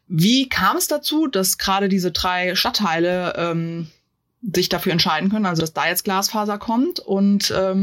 Wie kam es dazu, dass gerade diese drei Stadtteile ähm, sich dafür entscheiden können, also dass da jetzt Glasfaser kommt? Und ähm,